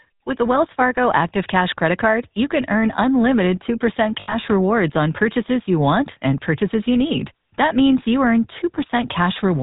With the Wells Fargo Active Cash Credit Card, you can earn unlimited 2% cash rewards on purchases you want and purchases you need. That means you earn 2% cash